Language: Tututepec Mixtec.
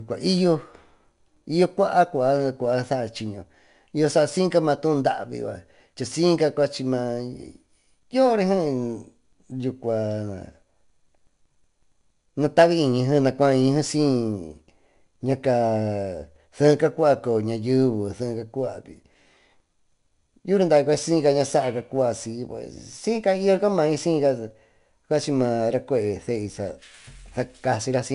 yo cuá cuba cubi saayo chiñon y yosa siyca ma tuu daavi saa siyca cuchi yuri yucua natiiñigenacua iñyña ca seeca cooyo ñayeve yuuraa davicueña saaca cuba si y yo ri camaycuchi ma racue{e sey sacasyra